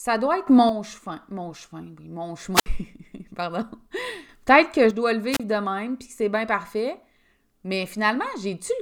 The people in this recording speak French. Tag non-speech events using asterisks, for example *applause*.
Ça doit être mon chemin, mon chemin, oui, mon chemin, *laughs* pardon. Peut-être que je dois le vivre de même, puis que c'est bien parfait. Mais finalement, j'ai-tu